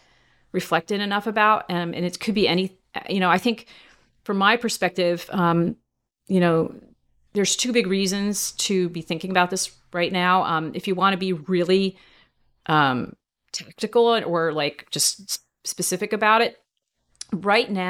reflected enough about um, and it could be any you know i think from my perspective um, you know there's two big reasons to be thinking about this right now um, if you want to be really um, tactical or like just specific about it right